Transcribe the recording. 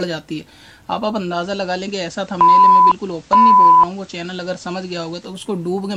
जाती है आप आप अंदाज़ा लगा लेंगे ऐसा ऐसा थंबनेल मैं बिल्कुल ओपन नहीं बोल रहा हूँ वो चैनल अगर समझ गया होगा तो उसको डूब के